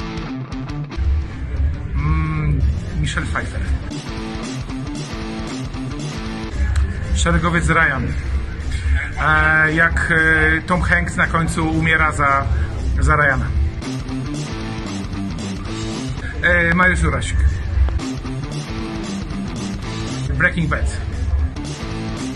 Mm, Michelle Pfeiffer. Szeregowiec Ryan. E, jak e, Tom Hanks na końcu umiera za, za Ryana. E, Mariusz Jurasik. Breaking Bad.